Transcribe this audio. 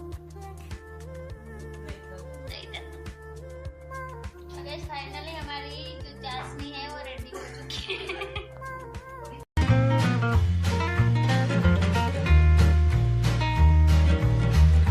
finally हमारी जो चाशनी है वो रेडी हो चुकी है